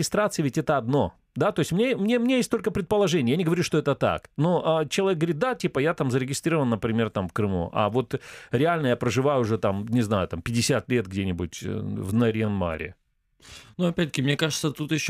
регистрации ведь это одно – да, то есть мне, мне, мне есть только предположение, я не говорю, что это так. Но а, человек говорит, да, типа я там зарегистрирован, например, там в Крыму, а вот реально я проживаю уже там, не знаю, там 50 лет где-нибудь э, в Нарьянмаре. Ну, опять-таки, мне кажется, тут еще